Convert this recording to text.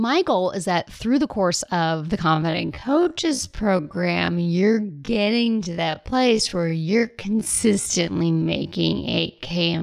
my goal is that through the course of the Confident Coaches program, you're getting to that place where you're consistently making 8K a